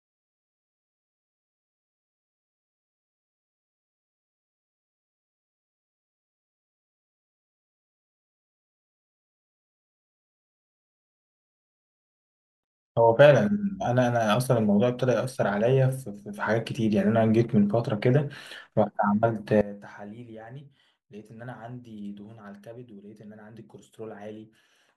هو فعلا انا انا اصلا الموضوع ابتدى ياثر عليا في, في في حاجات كتير يعني انا جيت من فتره كده رحت عملت تحاليل يعني لقيت ان انا عندي دهون على الكبد ولقيت ان انا عندي كوليسترول عالي